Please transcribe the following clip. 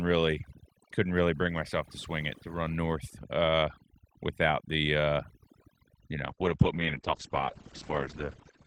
really couldn't really bring myself to swing it to run north uh, without the uh, you know would have put me in a tough spot as far as the